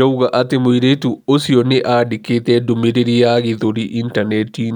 cirauga atĩ mũirĩtu ũcio nĩ aandĩkĩte ndũmĩrĩri ya gĩthũri intaneti-inĩ.